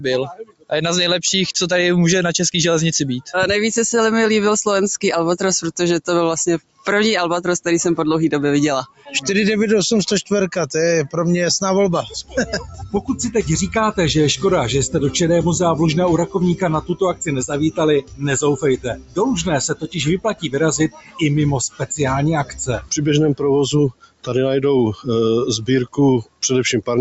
byl. A jedna z nejlepších, co tady může na české železnici být. A eh, nejvíce se mi líbil slovenský Albatros, protože to byl vlastně první Albatros, který jsem po dlouhý době viděla. 49804, to je pro mě jasná volba. Pokud si teď říkáte, že je škoda, že jste do Čeného závlužna u Rakovníka na tuto akci nezavítali, nezoufejte. Do Lužné se totiž vyplatí vyrazit i mimo speciální akce. Při běžném provozu tady najdou e, sbírku především parních